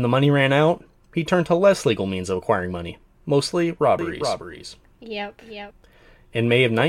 the money ran out, he turned to less legal means of acquiring money, mostly robberies. Yep. In May of